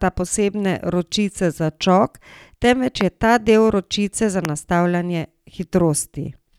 posebne ročice za čok, temveč je ta del ročice za nastavljanje hitrosti.